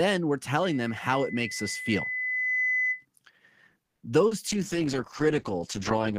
then we're telling them how it makes us feel those two things are critical to drawing a